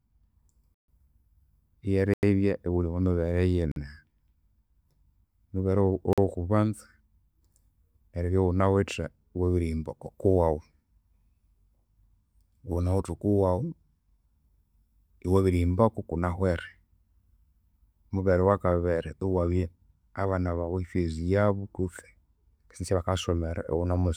lyeribya ighuli omwamibere yino. Omubere oghokubanza eribya ighunawithe iwabirihimba okuwaghu, ighunawithe okuwaghu, iwabirihimbaku ikunahwere. Omubere owakabiri iwabya abana baghu efees yabu kutse esyasente esyabakayasomera